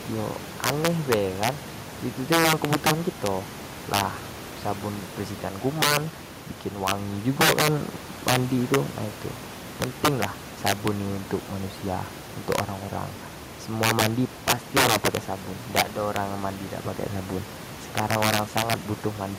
aneh bae kan, itu tu memang kebutuhan kito, lah sabun bersihkan kuman, bikin wangi jugo kan mandi tu nah itu penting lah, sabun untuk manusia untuk orang- orang, semuo mandi pasti orang pake sabun dak ado orang mandi dak pake sabun, sekarang orang sangat butuh mandi